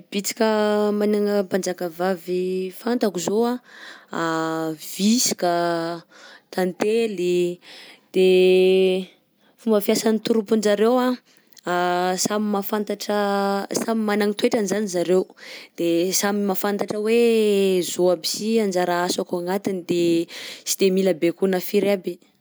bitsika managna mpanjakavavy fantako zao anh: visika anh, tantely. _x000D_ De fomba fiasa ny troupen-jareo anh samy mahafantatra samy managna ny toetrany zany zareo, de samy mahafantatra hoe zao aby si anajara asako agnatiny de tsy de mila baikoina firy aby.